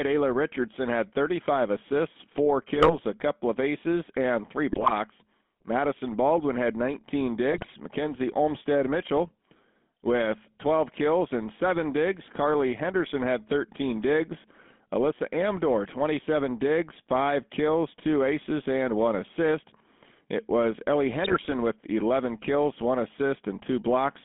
Ayla Richardson had 35 assists, four kills, a couple of aces, and three blocks. Madison Baldwin had 19 digs. Mackenzie Olmstead Mitchell with 12 kills and seven digs. Carly Henderson had 13 digs. Alyssa Amdor, 27 digs, five kills, two aces, and one assist. It was Ellie Henderson with 11 kills, one assist, and two blocks.